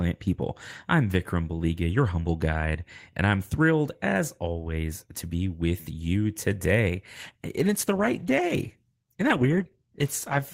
plant people. I'm Vikram Baliga, your humble guide, and I'm thrilled as always to be with you today. And it's the right day. Isn't that weird? It's I've